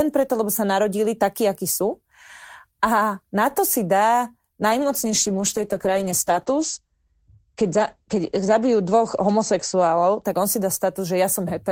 len preto, lebo sa narodili takí, akí sú a na to si dá najmocnejší muž v tejto krajine status, keď, za, keď zabijú dvoch homosexuálov, tak on si dá status, že ja som hetero